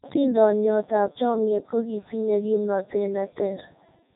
Otindonyiot ab chomiiet kogitinye gimnotet neter.